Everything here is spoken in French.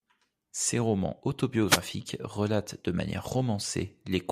Ses romans autobiographiques relatent de manière romancée les